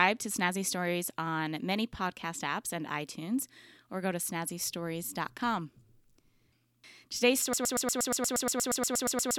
to Snazzy Stories on many podcast apps and iTunes, or go to snazzystories.com. Today's story